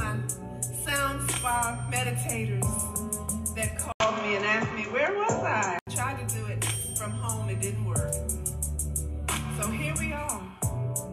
my sound spa meditators that called me and asked me, where was I? I tried to do it from home, it didn't work. So here we are.